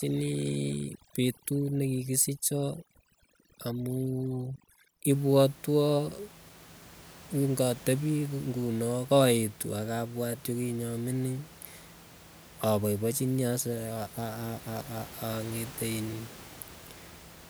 apaipachinii, petut nekikisicho amuu ipwotwo kingatepii ngunoo kaetu akapwat yukinye amining, apaipachinii asa aang'ete iin